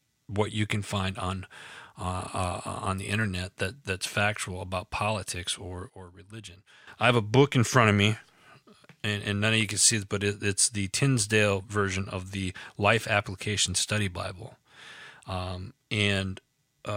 what you can find on uh, uh, on the internet that that's factual about politics or or religion. I have a book in front of me. And, and none of you can see it, but it, it's the Tyndale version of the Life Application Study Bible. Um, and